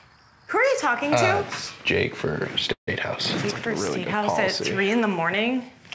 Who are you talking to? Uh, it's Jake for State House. Jake like for really State House policy. at three in the morning.